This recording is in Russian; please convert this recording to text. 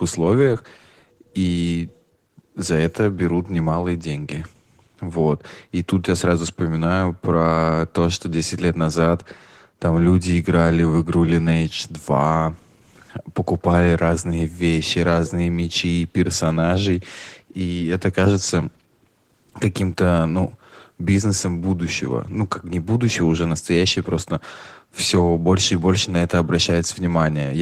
условиях, и за это берут немалые деньги. Вот. И тут я сразу вспоминаю про то, что 10 лет назад там люди играли в игру Lineage 2, покупали разные вещи, разные мечи персонажей. И это кажется каким-то, ну, бизнесом будущего. Ну, как не будущего, уже настоящее, просто все больше и больше на это обращается внимание. Я